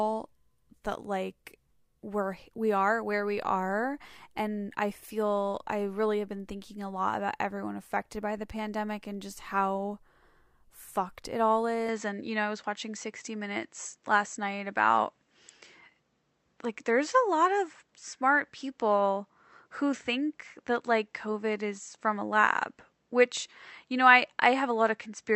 that like we're we are where we are and I feel I really have been thinking a lot about everyone affected by the pandemic and just how fucked it all is. And, you know, I was watching 60 Minutes last night about like there's a lot of smart people who think that like COVID is from a lab, which, you know, I, I have a lot of conspiracy